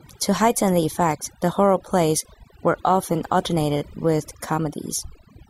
To heighten the effect, the horror plays were often alternated with comedies.